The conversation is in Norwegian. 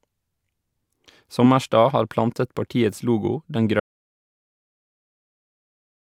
Sommerstad har plantet partiets logo, den